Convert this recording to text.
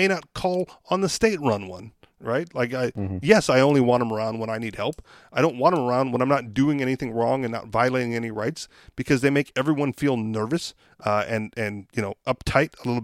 not call on the state run one right? Like I mm-hmm. yes, I only want him around when I need help. I don't want him around when I'm not doing anything wrong and not violating any rights because they make everyone feel nervous uh, and and you know uptight a little